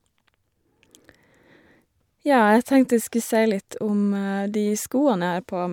Ja, jeg tenkte jeg skulle si litt om de skoene jeg har på